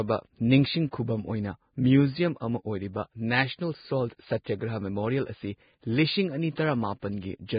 ꯅꯤꯡꯁꯤꯡ ꯈꯨꯕꯝ ꯑꯣꯏꯅ ꯃ꯭ꯌꯨꯖꯤꯌꯝ ꯑꯃ ꯑꯣꯏꯔꯤꯕ ꯅꯦꯁꯅꯦꯜ ꯁꯣꯜꯠ ꯁꯇ꯭ꯌꯒ꯭ꯔꯍ ꯃꯦꯃꯣꯔꯤꯌꯦꯜ ꯑꯁꯤ ꯂꯤꯁꯤꯡ ꯑꯅꯤ ꯇꯔꯥꯃꯥꯄꯟꯒꯤ